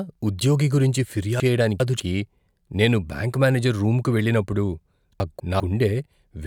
ఉద్యోగి గురించి ఫిర్యాదు చేయడానికి నేను బ్యాంక్ మేనేజర్ రూంకు వెళ్ళినప్పుడు నా గుండె